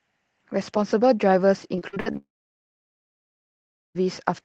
responsible drivers included service after